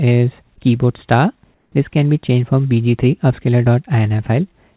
is keyboard star. This can be changed from bg3 upscaler.ini file